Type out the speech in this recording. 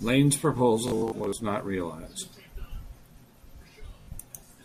Lane's proposal was not realised.